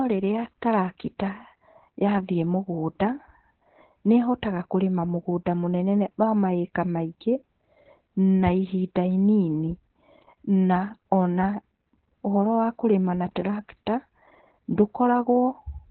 rĩrĩa tarakita yathiĩ mũgũnda nĩhotaga kũrĩma mũgũnda mũnene mũno, wa ma ĩka maingĩ na ihinda inini. Ona ũhoro wa kũrĩma na tarakita ndũkoragwo